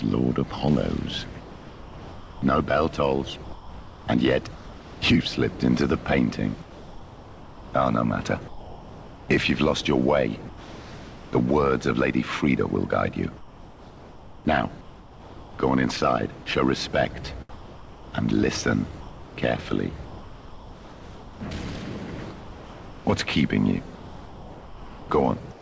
Lord of Hollows. No bell tolls. And yet, you've slipped into the painting. Ah, oh, no matter. If you've lost your way, the words of Lady Friede will guide you. Now, go on inside, show respect, and listen carefully. What's keeping you? Go on.